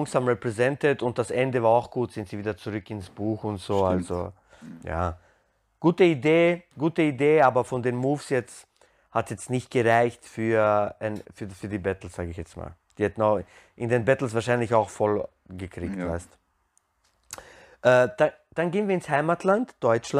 Jungs haben represented und das Ende war auch gut, sind sie wieder zurück ins Buch und so. Stimmt. Also, ja. Gute Idee, gute Idee, aber von den Moves jetzt hat jetzt nicht gereicht für, ein, für, für die Battles, sage ich jetzt mal. Die hätten auch in den Battles wahrscheinlich auch voll gekriegt, ja. weißt äh, da, Dann gehen wir ins Heimatland, Deutschland.